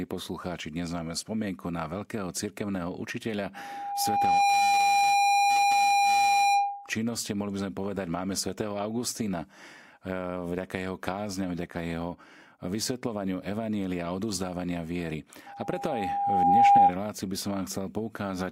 poslucháči, dnes máme spomienku na veľkého cirkevného učiteľa svätého Ambróza. Vďaka jeho činnosti, mohli by sme povedať, máme svätého Augustína, e, vďaka jeho kázne, vďaka jeho vysvetľovaniu evanielia a oduzdávania viery. A preto aj v dnešnej relácii by som vám chcel poukázať